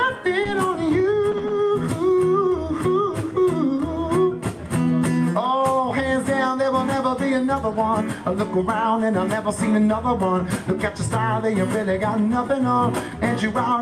another one I look around and I've never seen another one Look at your style and you really got nothing on And you out